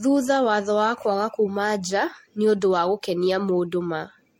Thutha watho wa kwaga kuuma nja, nĩũndũ wa gũkenia mũndũ maa".